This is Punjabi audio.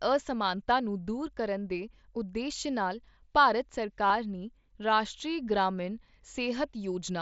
ਅਸਮਾਨਤਾ ਨੂੰ ਦੂਰ ਕਰਨ ਦੇ ਉਦੇਸ਼ ਨਾਲ ਭਾਰਤ ਸਰਕਾਰ ਨੇ ਰਾਸ਼ਟਰੀ ਗ੍ਰਾਮੀਣ ਸਿਹਤ ਯੋਜਨਾ